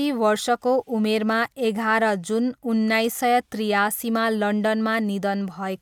वर्षको उमेरमा एघार जुन उन्नाइस सय त्रियासीमा लन्डनमा निधन भएको